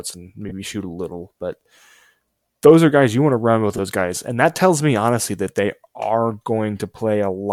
and maybe shoot a little, but those are guys you want to run with those guys. And that tells me honestly that they are going to play a lot